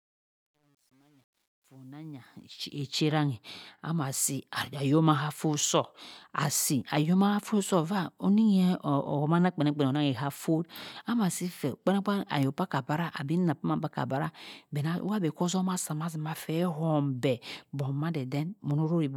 madi mi si mayah fold danyah echeh ranghe amah si ayomah ha fold soh asi ayomah ha fold soh oyah onyi hey ohumana kpenangkpen oje ha fold amah si feeh kpana kpana ayo akla bura abina akla bara wha beh kwozum asi matti timah feeh feeh feeh hunbeh but madeden moh roe heh beh